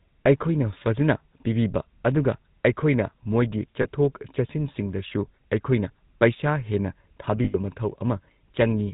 ꯑꯩꯈꯣꯏꯅ ꯐꯖꯅ ꯄꯤꯕꯤꯕ ꯑꯗꯨꯒ ꯑꯩꯈꯣꯏꯅ ꯃꯣꯏꯒꯤ ꯆꯠꯊꯣꯛ ꯆꯠꯁꯤꯟꯁꯤꯡꯗꯁꯨ ꯑꯩꯈꯣꯏꯅ ꯄꯩꯁꯥ ꯍꯦꯟꯅ ꯊꯥꯕꯤꯕ ꯃꯊꯧ ꯑꯃ ꯆꯪꯏ